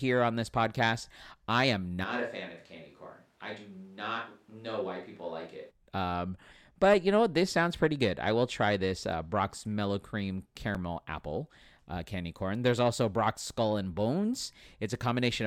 here on this podcast I am not a fan of candy corn. I do not know why people like it. Um, but you know what? This sounds pretty good. I will try this uh, Brach's Mellow Cream Caramel Apple. Uh, candy corn. There's also Brach's Skull and Bones. It's a combination